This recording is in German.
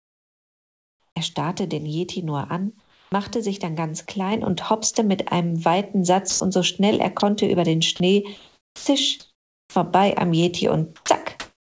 Er starrte den Yeti nur an, machte sich dann ganz klein und hopste mit einem weiten Satz und so schnell er konnte über den Schnee, zisch, vorbei am Yeti und zack,